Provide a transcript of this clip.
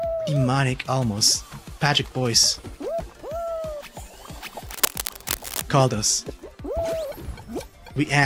demonic almost, Patrick voice called us. We